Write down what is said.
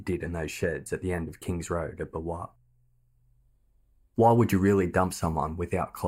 did in those sheds at the end of King's Road at Beerwah. Why would you really dump someone without